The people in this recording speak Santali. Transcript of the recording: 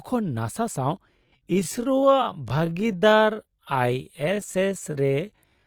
ᱡᱚᱠᱷᱚᱡ ᱱᱟᱥᱟ ᱥᱟᱣ ᱤᱥᱨᱳᱼᱟᱜ ᱵᱷᱟᱹᱜᱤᱫᱟᱨ ᱟᱭ ᱮᱥ ᱮᱥᱼᱨᱮ